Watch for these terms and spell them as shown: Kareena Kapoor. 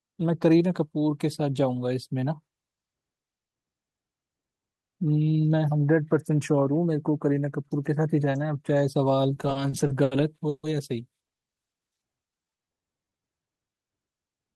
मैं करीना कपूर के साथ जाऊंगा इसमें ना हम्म, मैं हंड्रेड परसेंट श्योर हूँ मेरे को करीना कपूर के साथ ही जाना है अब चाहे सवाल का आंसर गलत हो या सही